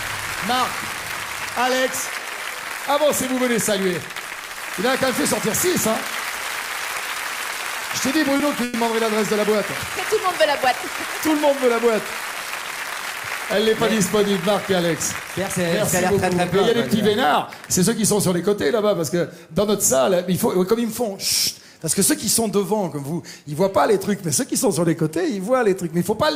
Marc, Alex, avancez, vous venez saluer. Il a quand même fait sortir 6, hein. Je t'ai dit, Bruno, que tu l'adresse de la boîte. Tout le monde veut la boîte. Tout le monde veut la boîte. Elle n'est pas disponible, Marc et Alex. Merci, beaucoup. il y a des hein, petits vénards, c'est ceux qui sont sur les côtés là-bas, parce que dans notre salle, il faut, comme ils me font, parce que ceux qui sont devant, comme vous, ils voient pas les trucs, mais ceux qui sont sur les côtés, ils voient les trucs. Mais il faut pas le